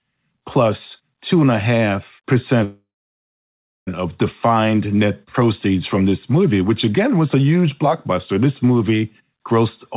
2.5% of defined net proceeds from this movie, which again was a huge blockbuster. This movie grossed